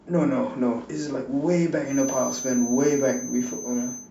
no no no it's like way back in the past man way back with